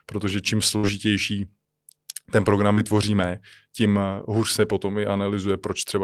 protože čím složitější ten program vytvoříme, tím eh, hůř se potom i analyzuje, proč třeba